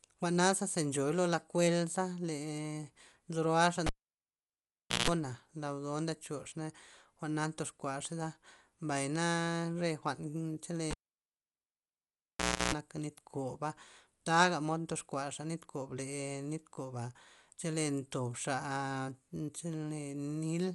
jwa'na za nchoy lo la kuel za le nzo ro'axa na, la bdo nde choxa na jwa'na ndox kuaxey za mbay na re jwan chole nak nit koba, taga mod ndoxkuaxa nit kob le nit koba chole ntob xa chole nil